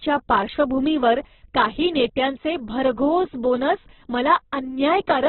पार्श्वभूमीवर काही नेत्यांचे भरघोस बोनस मला अन्यायकारक